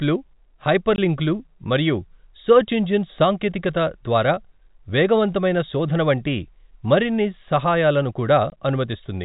హైపర్లింక్లు మరియు search engine సాంకేతికత ద్వారా వేగవంతమైన శోధన వంటి మరిన్ని సహాయాలను కూడా అనుమతిస్తుంది.